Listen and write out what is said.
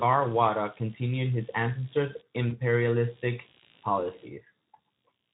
Ayurbarwada continued his ancestors' imperialistic policies.